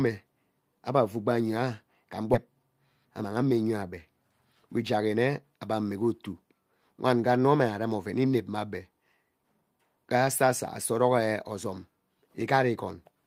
ebe avuu gbaa yoaa igham gba amay ame yo ebe we jeyi nne ebe ammage otu wange ano me nna rem oven inep mme ebe assa asoroee ozom igat ighoon